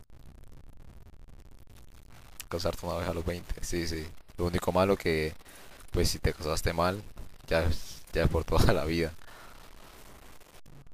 Casarte una vez a los 20, sí, sí. Lo único malo que, pues si te casaste mal, ya es, ya es por toda la vida.